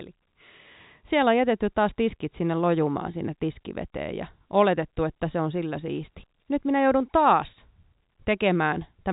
Siellä on jätetty taas tiskit sinne lojumaan sinne tiskiveteen ja oletettu, että se on sillä siisti. Nyt minä joudun taas tekemään